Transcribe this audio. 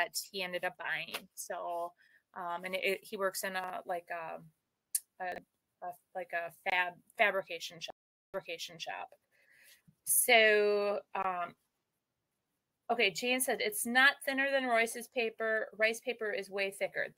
he ended up buying so um, and it, it, he works in a like a, um, a, a, like a fab fabrication shop so um, okay jane said it's not thinner than royce's paper rice paper is way thicker